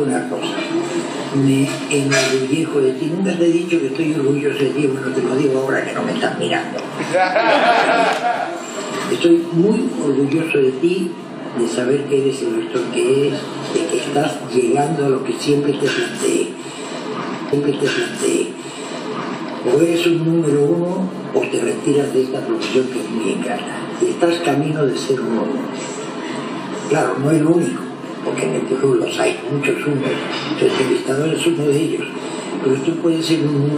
una cosa me enorgullejo de ti. Nunca te he dicho que estoy orgulloso de ti, bueno, te lo digo ahora que no me estás mirando. Estoy muy orgulloso de ti, de saber que eres el actor que es, de que estás llegando a lo que siempre te planteé. O eres un número uno o te retiras de esta profesión que es Y estás camino de ser uno. Claro, no el único, porque en el Perú los hay muchos hombres. El entrevistador es uno de ellos pero tú puedes ser un uno